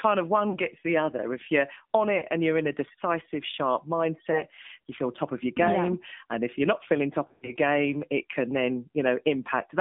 kind of one gets the other. If you're on it and you're in a decisive, sharp mindset, you feel top of your game. Yeah. And if you're not feeling top of your game, it can then, you know, impact